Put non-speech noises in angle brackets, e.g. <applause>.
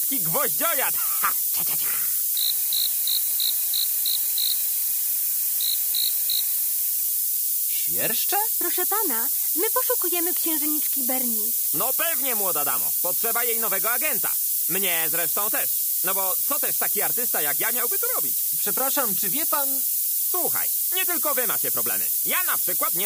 gwoździojad! <laughs> Ha, cia, cia, Świerszcze? Proszę pana, my poszukujemy księżniczki Bernice. No pewnie, młoda damo. Potrzeba jej nowego agenta. Mnie zresztą też. No bo co też taki artysta jak ja miałby tu robić? Przepraszam, czy wie pan... Słuchaj, nie tylko wy macie problemy. Ja na przykład nie